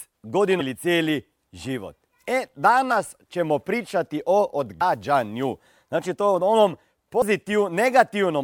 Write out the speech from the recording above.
godinu ili cijeli život. E, danas ćemo pričati o odgađanju. Znači to je onom pozitivnom, negativnom